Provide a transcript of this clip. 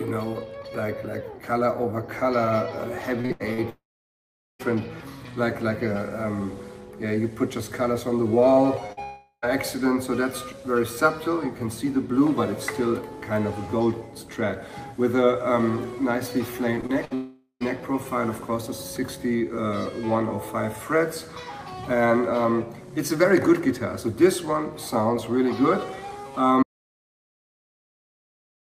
you know, like like color over color, uh, heavy age different, like like a, uh, um, yeah, you put just colors on the wall accident. So that's very subtle. You can see the blue, but it's still kind of a gold thread. With a um, nicely flamed neck, neck profile, of course, is 6105 uh, frets and um, it's a very good guitar. So this one sounds really good. Um, hear